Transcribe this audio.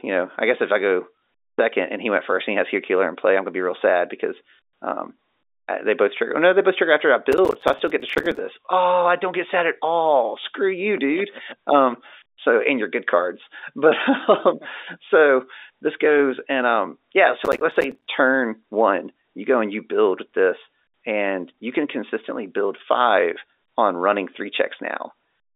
you know, I guess if I go second and he went first and he has Hero Killer in play, I'm gonna be real sad because um, uh, they both trigger. Oh no, they both trigger after I build, so I still get to trigger this. Oh, I don't get sad at all. Screw you, dude. um, so and your good cards, but um, so this goes and um, yeah. So like, let's say turn one, you go and you build with this and you can consistently build five on running three checks now